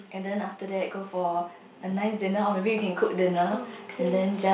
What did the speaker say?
and then after that go for a nice dinner or maybe we can cook dinner and then just